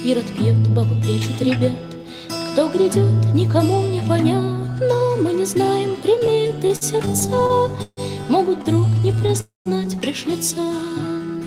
И рот пьет, бабы прячут ребят Кто грядет, никому не понятно Мы не знаем приметы сердца Могут друг не признать пришлица